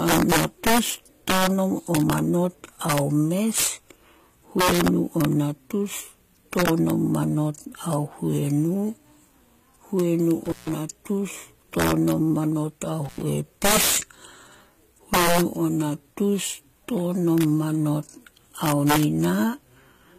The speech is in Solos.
o natus tonom o manot ao mes, huenu o natus tonom o manot ao huenu, huenu natus tonom o manot manot ao huepis, huenu o natus tonom o manot ao nina,